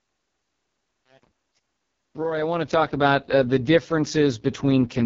and management strategies. Rory, I want to talk about uh, the differences between